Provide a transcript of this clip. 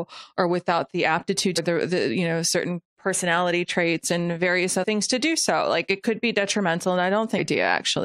or without the aptitude the, the you know certain personality traits and various other things to do so like it could be detrimental and I don't think idea actually